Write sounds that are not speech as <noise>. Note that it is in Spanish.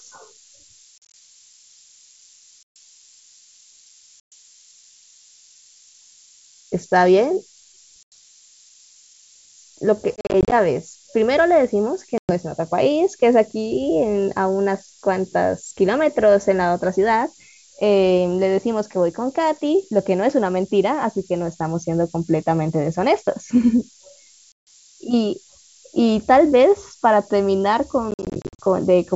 Está bien, lo que eh, ya ves. Primero le decimos que es en otro país, que es aquí en- a unas cuantas kilómetros en la otra ciudad. Eh, le decimos que voy con Katy, lo que no es una mentira, así que no estamos siendo completamente deshonestos. <laughs> Y, y tal vez para terminar con, con- de